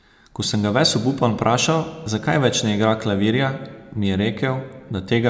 Ko sem ga ves obupan vprašal, zakaj več ne igra klavirja, mi je rekel, da tega